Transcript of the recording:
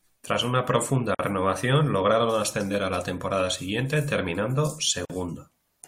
Tras una profunda renovación, lograron ascender a la temporada siguiente terminando segundo.